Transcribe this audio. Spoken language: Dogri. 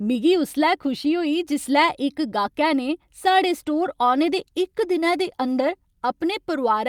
मिगी उसलै खुशी होई जिसलै इक गाह्कै ने साढ़े स्टोर औने दे इक दिनै दे अंदर अपने परोआरै